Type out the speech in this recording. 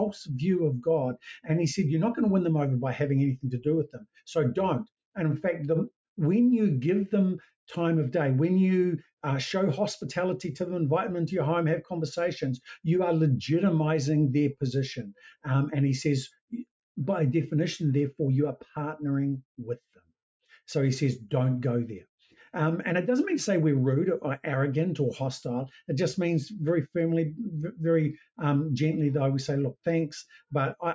false view of God. And he said, You're not going to win them over by having anything to do with them. So don't. And in fact, the, when you give them time of day, when you uh, show hospitality to them, invite them into your home, have conversations, you are legitimizing their position. Um, and he says, by definition, therefore, you are partnering with them. So he says, don't go there. Um, and it doesn't mean to say we're rude or arrogant or hostile. It just means very firmly, very um, gently, though, we say, look, thanks, but